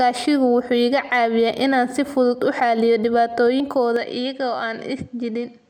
iskaashigu wuxuu iga caawiyaa inaan si fudud u xalliyo dhibaatooyinkooda iyaga oo aan is jiidin.